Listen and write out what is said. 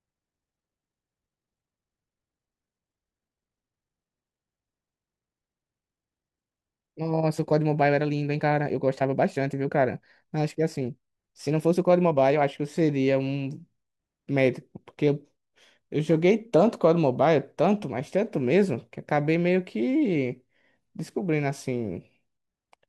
Nossa, o COD Mobile era lindo, hein, cara? Eu gostava bastante, viu, cara? Acho que assim, se não fosse o COD Mobile, eu acho que eu seria um médico, porque eu, eu joguei tanto COD Mobile, tanto, mas tanto mesmo, que acabei meio que descobrindo, assim,